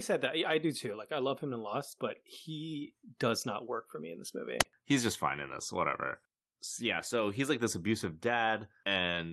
said that, I do too. Like, I love him in Lost, but he does not work for me in this movie. He's just fine in this, whatever yeah, so he's like this abusive dad, and